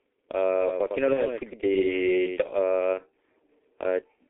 vakiana aloha atody de ta-